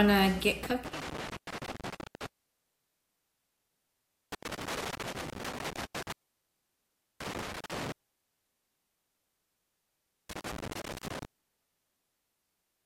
going to get cooking.